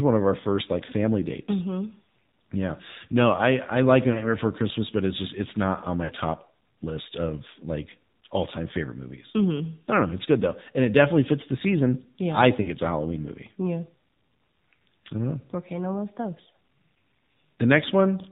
one of our first like family dates. Mm-hmm. Yeah, no, I I like Nightmare Before Christmas, but it's just it's not on my top list of like all time favorite movies. Mm-hmm. I don't know. It's good though, and it definitely fits the season. Yeah, I think it's a Halloween movie. Yeah. I don't know. Por qué no los dos? The next one,